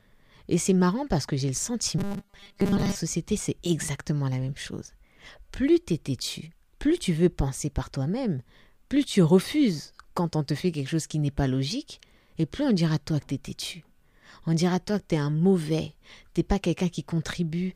Et c'est marrant parce que j'ai le sentiment que dans la société, c'est exactement la même chose. Plus t'es têtu, plus tu veux penser par toi-même, plus tu refuses quand on te fait quelque chose qui n'est pas logique, et plus on dira à toi que t'es têtu. On dira à toi que t'es un mauvais, t'es pas quelqu'un qui contribue